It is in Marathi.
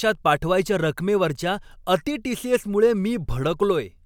पाठवायच्या रकमेवरच्या अति टी.सी.एस.मुळं मी भडकलोय.